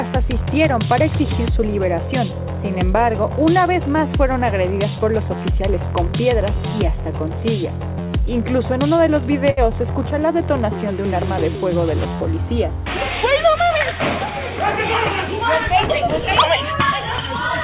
asistieron para exigir su liberación. Sin embargo, una vez más fueron agredidas por los oficiales con piedras y hasta con sillas. Incluso en uno de los videos se escucha la detonación de un arma de fuego de los policías.